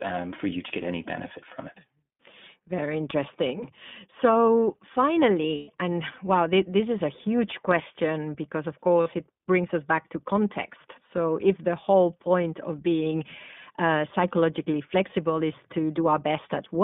um, for you to get any benefit from it. Very interesting. So, finally, and wow, th- this is a huge question because, of course, it brings us back to context. So, if the whole point of being uh, psychologically flexible is to do our best at